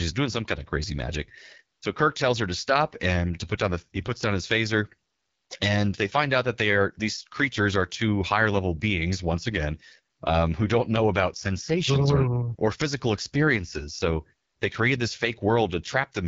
she's doing some kind of crazy magic. So Kirk tells her to stop and to put down the he puts down his phaser, and they find out that they are these creatures are two higher level beings once again, um, who don't know about sensations or or physical experiences. So they created this fake world to trap them